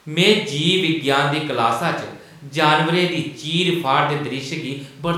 में जीव विज्ञान दी क्लासा च जानवरें दी चीर-फाड़ दे द्रिश्श गी